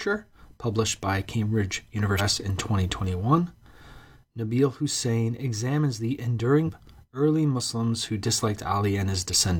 published by Cambridge University Press in 2021, Nebil Husayn examines the enduring early Muslims who disliked Ali and his descendants.